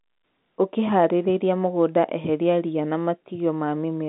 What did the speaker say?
Ũkĩharĩrĩria mũgũnda eheria ria na matigio ma mĩmera.